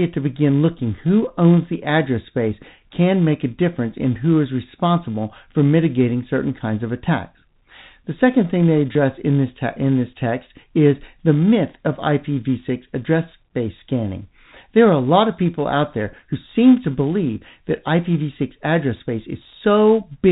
to begin looking. Who owns the address space can make a difference in who is responsible for mitigating certain kinds of attacks. The second thing they address in this, te- in this text is the myth of IPv6 address space scanning. There are a lot of people out there who seem to believe that IPv6 address space is so